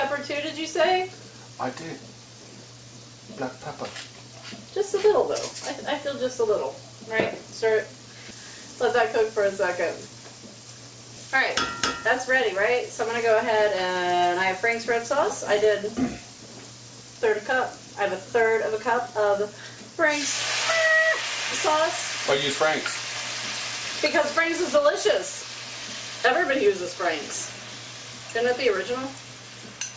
pepper too, did you say? I did. Black pepper. Just a little though. I, I feel just a little. Right? Stir Let that cook for a second. Alright, that's ready, right? So I'm going to go ahead and I have Frank's red sauce. I did third a cup. I have a third of a cup of Frank's sauce. Why use Frank's? Because Frank's is delicious. Everybody uses Frank's. Isn't it the original?